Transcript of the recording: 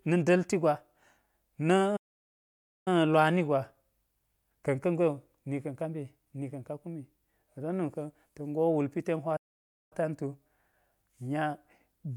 na̱ nda̱lti gwa na̱ lwani gwa, ka̱n ka̱ ngwe wu, ni ka̱n ka mbi yi ni ka̱n ka kumi yi don nu tan ngo wulpi ten hwa tantu, nya